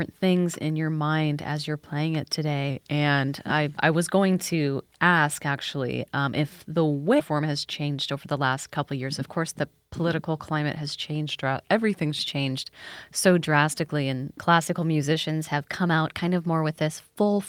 things in your mind as you're playing it today. And I, I was going to ask actually um, if the way perform has changed over the last couple of years. Of course, the political climate has changed. Everything's changed so drastically, and classical musicians have come out kind of more with this full